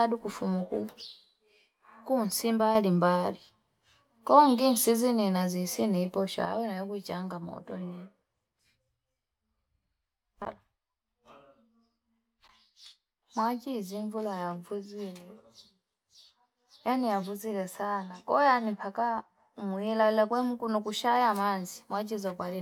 kufumuku. Kuu nsimbali mbali. Kwa mgini sisi ni nazisi ni iposho. Awe na yu kuchanga motoyi. Mwachi izimbula ya mfuziri. Heni ya mfuziri sana. Kwaya ni faka umuila. La kwaya mkunu kushaya manzi. Mwachi zokwalina